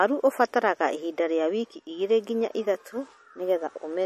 Waru ibataraga ihinda rĩa wiki igĩrĩ nginya ithatũ nĩgetha imere.